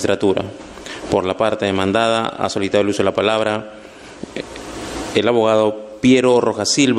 Magistratura. Por la parte demandada, ha solicitado el uso de la palabra el abogado Piero Rojas Silva